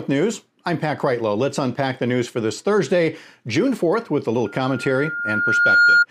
News, I'm Pat Kreitlow. Let's unpack the news for this Thursday, June 4th, with a little commentary and perspective.